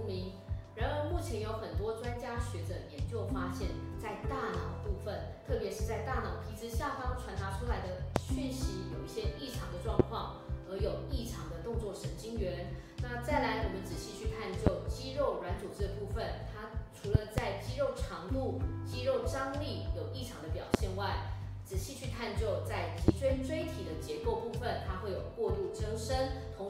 明。前有很多专家学者研究发现，在大脑部分，特别是在大脑皮质下方传达出来的讯息有一些异常的状况，而有异常的动作神经元。那再来，我们仔细去探究肌肉软组织的部分，它除了在肌肉长度、肌肉张力有异常的表现外，仔细去探究在脊椎椎体的结构部分，它会有过度增生，同